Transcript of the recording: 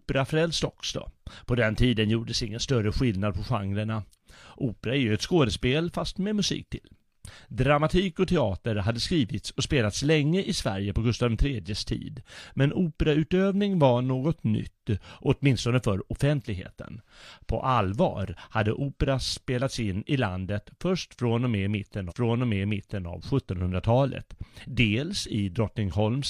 operafrälst också. På den tiden gjordes ingen större skillnad på genrerna. Opera är ju ett skådespel fast med musik till. Dramatik och teater hade skrivits och spelats länge i Sverige på Gustav IIIs tid, men operautövning var något nytt, åtminstone för offentligheten. På allvar hade opera spelats in i landet först från och med mitten av 1700-talet. Dels i Drottningholms